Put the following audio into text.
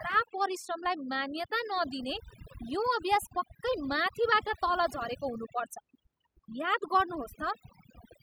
कडा परिश्रमलाई मान्यता नदिने यो अभ्यास पक्कै माथिबाट तल झरेको हुनुपर्छ। याद गर्नुहोस् त,